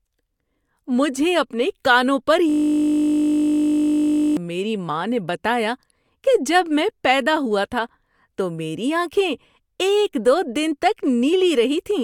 مجھے اپنے کانوں پر میری ماں نے بتایا کہ جب میں پیدا ہوا تھا تو میری آنکھیں ایک دو دن تک نیلی رہی تھیں۔